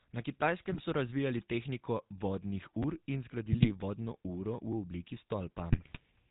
Na Kitajskem so razvijali tehniko vodnih ur in zgradili vodno uro v obliki stolpa.